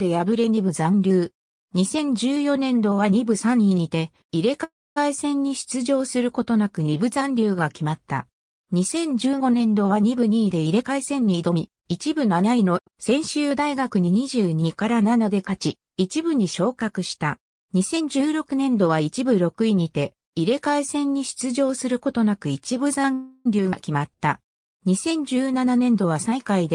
で敗れ2部残留。2014年度は2部3位にて、入れ替え戦に出場することなく2部残留が決まった。2015年度は2部2位で入れ替え戦に挑み、一部7位の専修大学に22から7で勝ち、一部に昇格した。2016年度は一部6位にて、入れ替え戦に出場することなく一部残留が決まった。2017年度は最下位